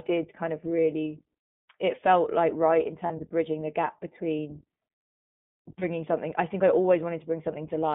did kind of really, it felt like right in terms of bridging the gap between bringing something. I think I always wanted to bring something to